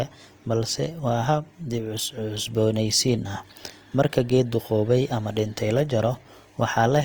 balse waa hab dib-u-cusboonaysiin ah. Marka geed duqoobay ama dhintay la jaro, waxa la